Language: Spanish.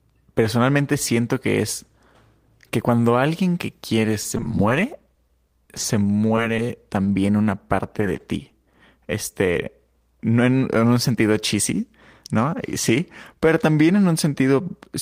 Personalmente siento que es que cuando alguien que quieres se muere, se muere también una parte de ti. Este, no en, un sentido cheesy, ¿no? Sí, pero también en un sentido